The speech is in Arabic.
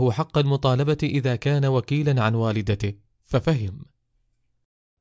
حق المطالبة إذا كان وكيلا عن والدته ففهم